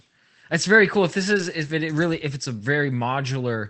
That's very cool. If this is if it really if it's a very modular